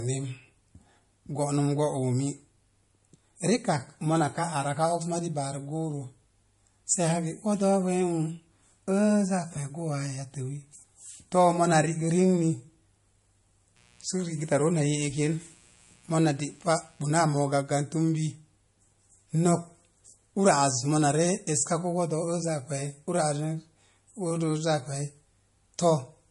nem go num go omi rikak mona ka ar aka oks mari barək gouro sə aka gee wodo ee záá kwe̱e̱ gou áá ai zomo a te̱wi to mona rigək rimini sə rigətta root na ye'ek yenzi mona de'pa ɓunaa mo̱o̱k gak gan tumbi. Nok ura az mona ree eska gou wodo̱ zám a kwəəi. Ura az ri n wodo̱ zaa kwe̱e̱i to̱